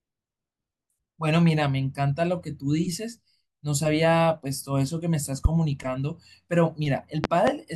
Bueno, mira, me encanta lo que tú dices. No sabía pues todo eso que me estás comunicando, pero mira, el pádel es